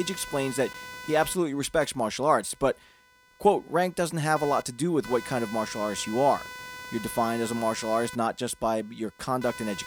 explains that he absolutely respects martial arts, but, quote, rank doesn't have a lot to do with what kind of martial artist you are. You're defined as a martial artist not just by your conduct and